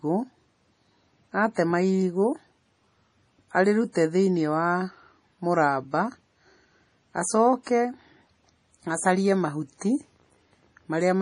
Atema irigũ, arĩrute thĩiniĩ wa mũramba, acoke acarie mahuti, marĩa